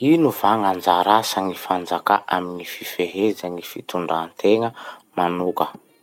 Ino va gn'anjara asan'ny fanjakà amy gny fifeheza gny fitondrantena manoka?